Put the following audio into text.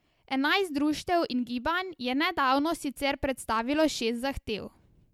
Enajst društev in gibanj je nedavno sicer predstavilo šest zahtev.